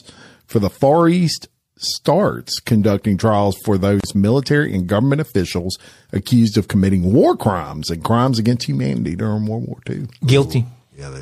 for the Far East starts conducting trials for those military and government officials accused of committing war crimes and crimes against humanity during World War II. Guilty. Yeah, they